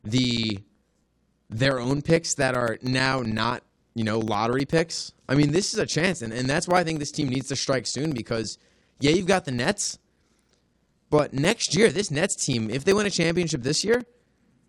the their own picks that are now not, you know, lottery picks. I mean, this is a chance and, and that's why I think this team needs to strike soon because yeah, you've got the Nets, but next year, this Nets team, if they win a championship this year,